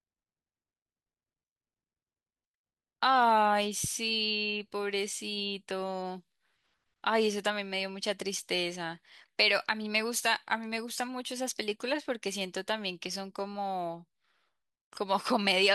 Ay, sí, pobrecito. Ay, eso también me dio mucha tristeza. Pero a mí me gusta, a mí me gustan mucho esas películas porque siento también que son como, como comedia,